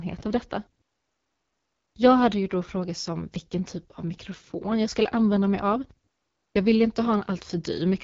av detta. Jag hade ju då frågor som vilken typ av mikrofon jag skulle använda mig av. Jag ville inte ha en alltför dyr